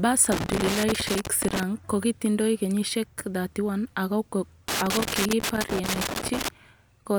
Abas Abdullahi Sheikh Sirank kokitindoi kenyishek 31 akokikipar yenekitchi kot